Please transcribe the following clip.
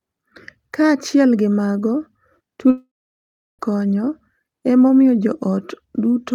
Kaachiel gi mago, tudruok konyo e miyo jo ot duto